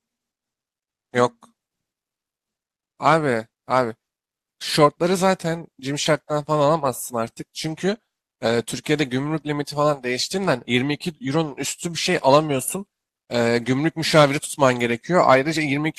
Yok. Abi, abi. Shortları zaten Gymshark'tan falan alamazsın artık. Çünkü e, Türkiye'de gümrük limiti falan değiştiğinden 22 euronun üstü bir şey alamıyorsun. E, gümrük müşaviri tutman gerekiyor. Ayrıca 22